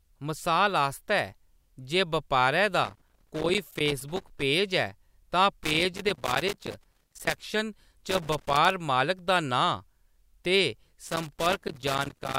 मसाल आस्तै, जे बपारै दा कोई फेसबुक पेज ऐ, तां पेज दे बारे च सैक्शन च बपार मालक दा नांऽ ते संपर्क जानकारी